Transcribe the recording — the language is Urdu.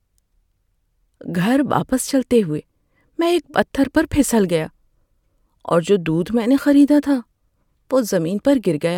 گھر واپس چلتے ہوئے، میں ایک پتھر پر پھسل گیا اور جو دودھ میں نے خریدا تھا وہ زمین پر گر گیا۔